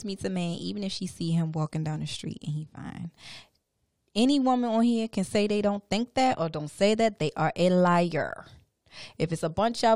meets a man, even if she see him walking down the street and he fine, any woman on here can say they don't think that or don't say that. They are a liar. If it's a bunch of